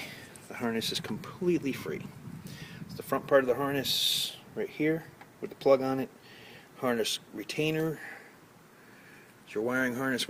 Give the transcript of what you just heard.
the harness is completely free. It's the front part of the harness right here with the plug on it, harness retainer, it's your wiring harness